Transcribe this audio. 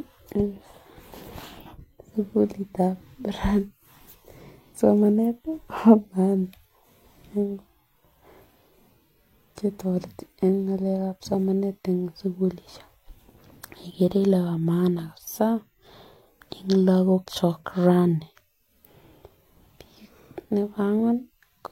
en sugulitab barak somanet ih chetoreti en somanet en sugulisiek ikere Ile bo maana en lakokchak raani